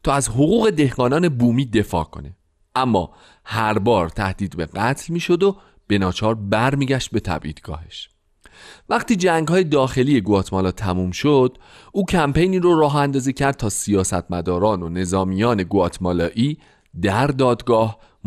تا از حقوق دهقانان بومی دفاع کنه اما هر بار تهدید به قتل میشد و به ناچار برمیگشت به تبعیدگاهش وقتی جنگ های داخلی گواتمالا تموم شد او کمپینی رو راه اندازی کرد تا سیاستمداران و نظامیان گواتمالایی در دادگاه